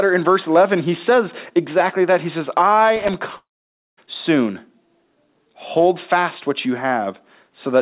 letter in verse 11, he says exactly that. He says, "I am coming soon. Hold fast what you have, so that